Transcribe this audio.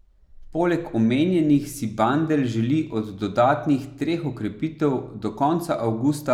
Poleg omenjenih si Bandelj želi od dodatnih treh okrepitev do konca avgusta